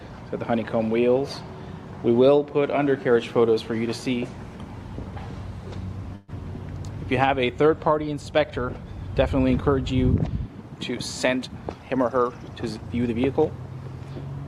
So the honeycomb wheels. We will put undercarriage photos for you to see. If you have a third-party inspector, definitely encourage you to send him or her to view the vehicle.